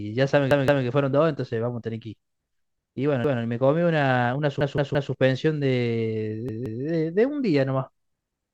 ya saben que fueron dos, entonces vamos a tener que ir. Y bueno, y me comí una, una suspensión de, de, de un día nomás.